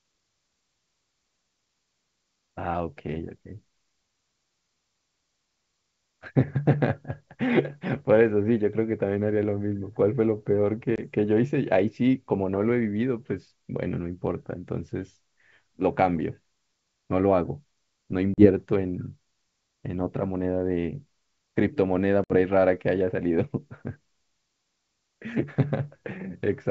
Ah, ok, ok. Por eso sí, yo creo que también haría lo mismo. ¿Cuál fue lo peor que, que yo hice? Ahí sí, como no lo he vivido, pues bueno, no importa. Entonces, lo cambio. no lo hago. No invierto en, en otra moneda de criptomoneda ahí rara que haya salido.